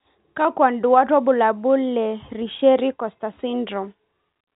Kakwa nduat wobulabu le Richieri costa syndrome?